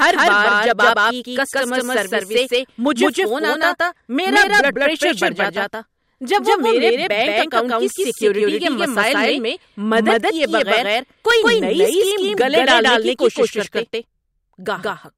ہر بار جب آپ کی کسٹمر سروس سے مجھے فون آتا، میرا بلڈ پریشر بڑھ جاتا جب وہ میرے بینک اکاؤنٹ کی سیکیورٹی کے مسائل میں مدد کیے بغیر کوئی نئی اسکیم گلے ڈالنے کی کوشش کرتے۔ (گاہک)